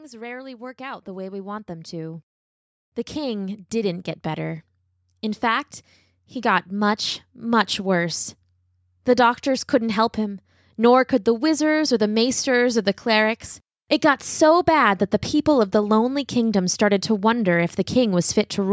rarely work out the way we want them to. The king didn't get better. In fact, he got much, much worse. The doctors couldn't help him, nor could the wizards or the maesters or the clerics. It got so bad that the people of the lonely kingdom started to wonder if the king was fit to